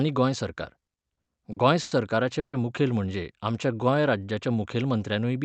आनी गोंय सरकार. गोंय सरकाराचे मुखेल म्हणजे आमच्या गोंय राज्याच्या मुखेल मंत्र्यानूयबी